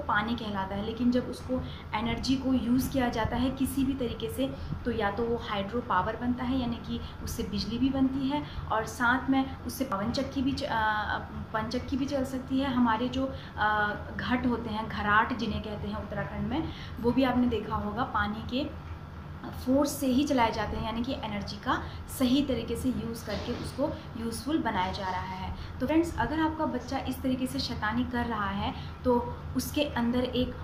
पानी कहलाता है लेकिन जब उसको एनर्जी को यूज़ किया जाता है किसी भी तरीके से तो या तो वो हाइड्रो पावर बनता है यानी कि उससे बिजली भी बनती है और साथ में उससे पवन चक्की भी पवन चक्की भी चल सकती है हमारे जो घट होते हैं घराट जिन्हें कहते हैं उत्तराखंड में वो भी आपने देखा होगा पानी के फोर्स से ही चलाए जाते हैं यानी कि एनर्जी का सही तरीके से यूज़ करके उसको यूज़फुल बनाया जा रहा है तो फ्रेंड्स अगर आपका बच्चा इस तरीके से शैतानी कर रहा है तो उसके अंदर एक